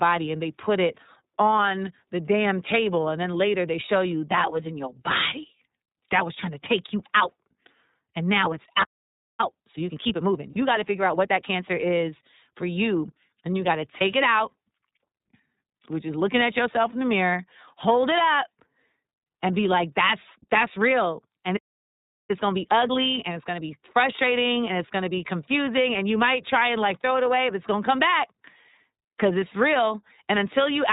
body and they put it on the damn table, and then later they show you that was in your body that was trying to take you out. And now it's out. So you can keep it moving. You got to figure out what that cancer is for you. And you got to take it out, which is looking at yourself in the mirror, hold it up, and be like, that's that's real. And it's gonna be ugly and it's gonna be frustrating and it's gonna be confusing. And you might try and like throw it away, but it's gonna come back because it's real. And until you